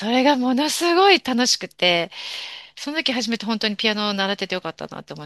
れがものすごい楽しくて、その時初めて本当にピアノを習っててよかったなって思